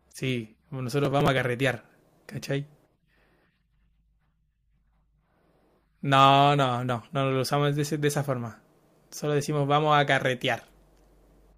Sí, nosotros vamos a carretear, ¿cachai? No, no, no, no lo usamos de, ese- de esa forma. Solo decimos vamos a carretear.